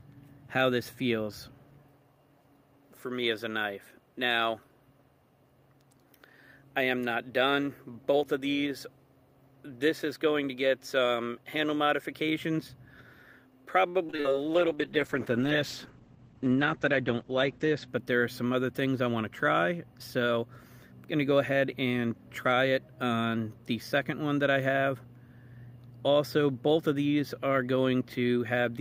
how this feels for me as a knife. Now, I am not done. Both of these, this is going to get some handle modifications. Probably a little bit different than this. Not that I don't like this, but there are some other things I want to try. So I'm going to go ahead and try it on the second one that I have. Also, both of these are going to have the